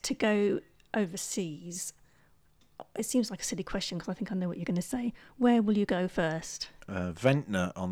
to go overseas, it seems like a silly question because I think I know what you're going to say. Where will you go first? Uh, Ventnor on